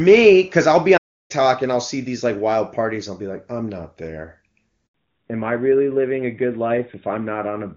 me, because I'll be TikTok and I'll see these like wild parties. I'll be like, I'm not there. Am I really living a good life if I'm not on a